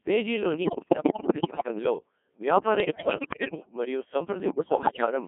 పేజీలోని about విభాగంలో వ్యాపార యజమాని పేరు మరియు సంప్రదింపు సమాచారం